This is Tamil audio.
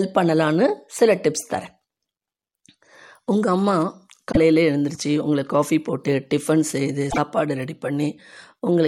ஹெல்ப் பண்ணலான்னு சில டிப்ஸ் தரேன் உங்கள் அம்மா காலையில் எழுந்திரிச்சு உங்களுக்கு காஃபி போட்டு டிஃபன் செய்து சாப்பாடு ரெடி பண்ணி உங்களுக்கு